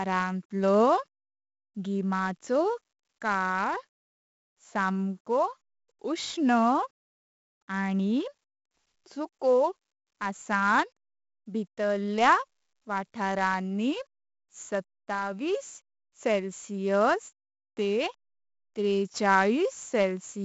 वातारांतलो गिमाचो काळ सांको उष्ण आनी सुको आसां भिडल्यां वातारांत सत्तावीस सेल्सियस तेह त्रीचाळीस सेल्सियस